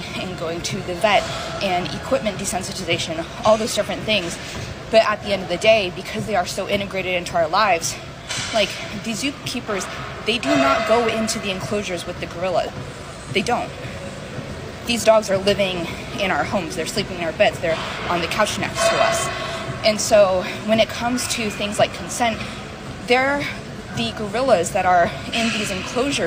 and going to the vet and equipment desensitization, all those different things. But at the end of the day, because they are so integrated into our lives, like these zookeepers, they do not go into the enclosures with the gorillas. They don't. These dogs are living in our homes, they're sleeping in our beds, they're on the couch next to us. And so when it comes to things like consent, they're the gorillas that are in these enclosures